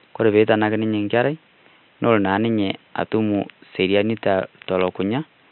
kore peitanak ninye enkerai nolonaaninye atum seriani to telukunya